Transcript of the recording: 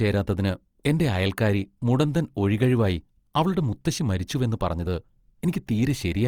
ചേരാത്തതിന് എന്റെ അയൽക്കാരി മുടന്തൻ ഒഴികഴിവായി അവളുടെ മുത്തശ്ശി മരിച്ചുവെന്ന് പറഞ്ഞത് എനിക്ക് തീരെ ശെരിയായി